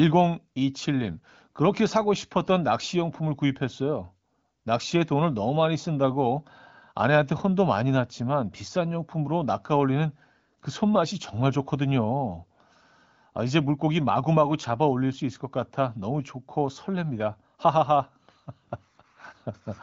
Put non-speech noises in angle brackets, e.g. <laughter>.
1027님, 그렇게 사고 싶었던 낚시용품을 구입했어요. 낚시에 돈을 너무 많이 쓴다고 아내한테 혼도 많이 났지만 비싼 용품으로 낚아 올리는 그 손맛이 정말 좋거든요. 아, 이제 물고기 마구마구 잡아 올릴 수 있을 것 같아 너무 좋고 설렙니다. 하하하. <laughs>